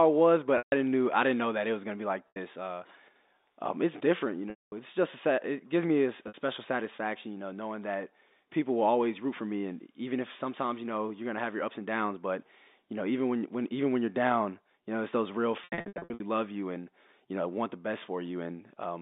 it was, but didn't knew I didn't know that it was gonna be like this. Uh, um, it's different, you know. It's just a it gives me a, a special satisfaction, you know, knowing that people will always root for me, and even if sometimes you know you're gonna have your ups and downs, but you know, even when when even when you're down, you know, it's those real fans that really love you and you know want the best for you. And um,